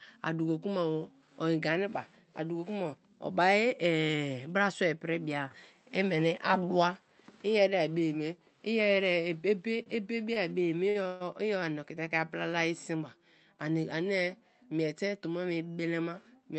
a duko kuma o-iganiba a duko kuma o bai brasua ipribia i meni a dua i ere be ye me iyeri ebe bia be e me an okite ke a blalalae sin ba ani miete tomboi i belema